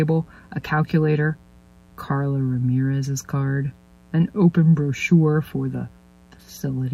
table, a calculator, Carla Ramirez's card, an open brochure for the facility.